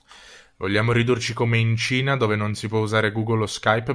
Vogliamo ridurci come in Cina dove non si può usare Google o Skype